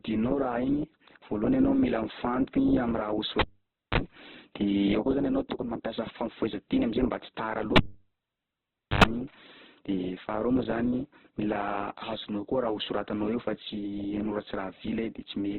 adinonao raha igny, voalohany anao mila mifantoky am'raha ho soratanao de eo koa zany anao tokony mampiasa fanafohezan-teny am'zay mba tsy tara loatry igny de faharoa moa zany mila azonao koa raha ho soratanao eo fa tsy anoratry raha vila iha de tsy mety.